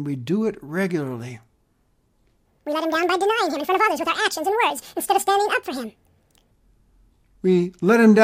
we do it regularly. We let him down by denying him in front of others with our actions and words instead of standing up for him. We let him